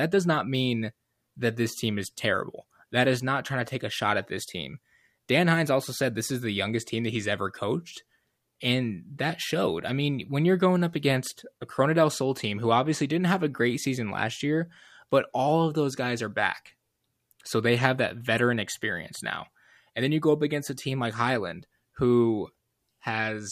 that does not mean that this team is terrible. That is not trying to take a shot at this team. Dan Hinds also said this is the youngest team that he's ever coached. And that showed. I mean, when you're going up against a Corona del Sol team who obviously didn't have a great season last year, but all of those guys are back. So they have that veteran experience now. And then you go up against a team like Highland who has,